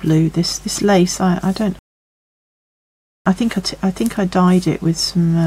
blue. This this lace, I, I don't. I think I, t I think I dyed it with some